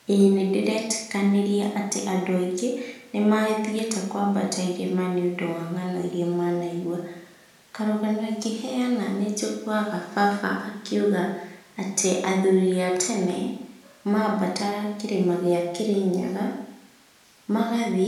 Ĩĩ nĩ ndĩretĩkanĩria atĩ andũ aingĩ, nĩ mathiĩte kwambata irĩma nĩ ũndũ wa ng'ano irĩa manaigua. Karũgano ingĩheana nĩ njiguaga baba akiuga atĩ athuuri a tene, mambataga kĩrĩma gĩa Kĩrĩnyaga, magathiĩ,